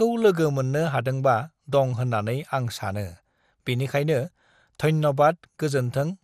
लोगो मोननो हादोंबा दं होन्नानै आं सानो, बेखिनियानो। धन्य़बाद गोजोनथों थेंकिउ